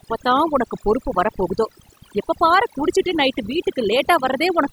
எப்பதான் உனக்கு பொறுப்பு வரப்போகுதோ? எப்ப பாரு குடிச்சிட்டு நைட்டு வீட்டுக்கு லேட்டா வரதே உனக்கு